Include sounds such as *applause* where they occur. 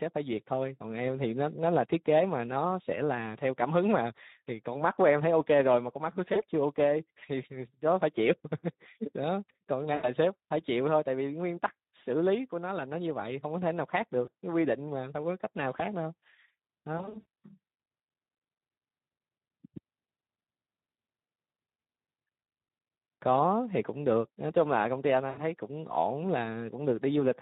sếp phải duyệt thôi còn em thì nó nó là thiết kế mà nó sẽ là theo cảm hứng mà thì con mắt của em thấy ok rồi mà con mắt của sếp chưa ok *laughs* thì đó phải chịu *laughs* đó còn cái này sếp phải chịu thôi tại vì nguyên tắc xử lý của nó là nó như vậy không có thể nào khác được cái quy định mà đâu có cách nào khác đâu đó có thì cũng được nói chung là công ty anh anh thấy cũng ổn là cũng được đi du lịch